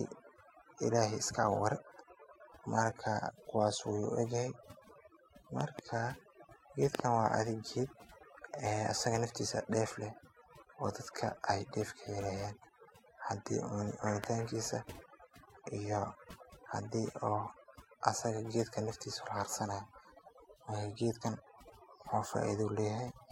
geedka waa geed deef leh, hadii cunitankisa iyo hadii asaga naftiisa